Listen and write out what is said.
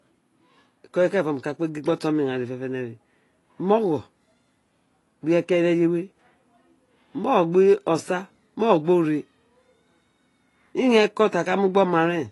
eko̱ eren kerenfo mo ka kpe gin gbi oton mi ghan dede we ma ogho gbi ireye ki ireye mu ogho gbi osa mu ogho gbi ore ighaan eko ti a ka mu gbi omã ren